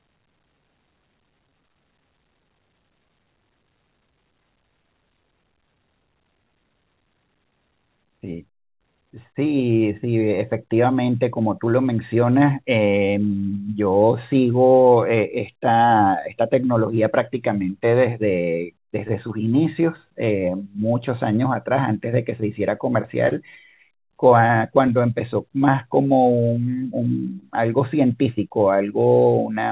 Sí, sí, sí, efectivamente, como tú lo mencionas, eh, yo sigo eh, esta, esta tecnología prácticamente desde, desde sus inicios, eh, muchos años atrás, antes de que se hiciera comercial. cua- cuando empezó más como un, un- algo científico, algo, una,